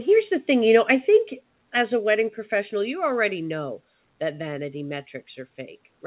here's the thing you know, I think as a wedding professional, you already know that vanity metrics are fake,